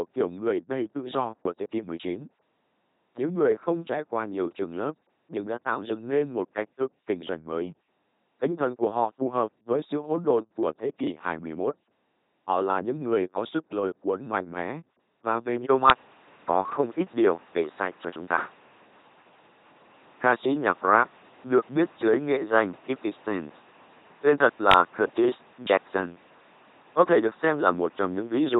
kiểu người đầy tự do của thế kỷ 19 những người không trải qua nhiều trường lớp nhưng đã tạo dựng nên một cách thức kinh doanh mới. Tinh thần của họ phù hợp với sự hỗn độn của thế kỷ 21. Họ là những người có sức lôi cuốn mạnh mẽ và về nhiều mặt có không ít điều để dạy cho chúng ta. Ca sĩ nhạc rap được biết dưới nghệ danh 50 Cent. Tên thật là Curtis Jackson. Có thể được xem là một trong những ví dụ